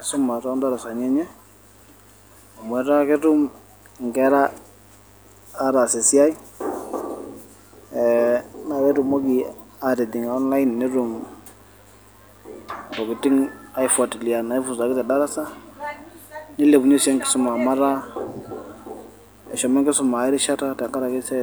enkisuma too darasanii enye amu etaa ketum inkera ataas esiai ee naa ketumoki aatijing' onlain netum Intokitin aifuatilia naisumaki tedarasa nilepunyie sii enkisuma amu etaa eshomo enkisuma ae rishata tengaraki esiai